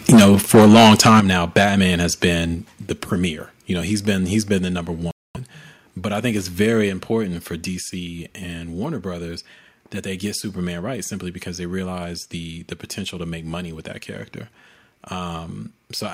you know, for a long time now, Batman has been the premier you know, he's been he's been the number one. But I think it's very important for DC and Warner Brothers that they get Superman right, simply because they realize the the potential to make money with that character. Um, so